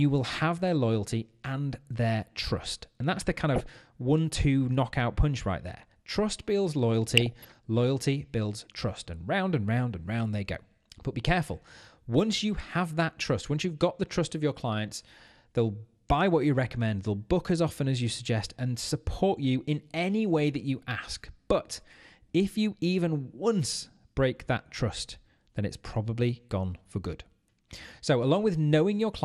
you will have their loyalty and their trust. And that's the kind of one two knockout punch right there. Trust builds loyalty, loyalty builds trust, and round and round and round they go. But be careful. Once you have that trust, once you've got the trust of your clients, they'll buy what you recommend, they'll book as often as you suggest, and support you in any way that you ask. But if you even once break that trust, then it's probably gone for good. So, along with knowing your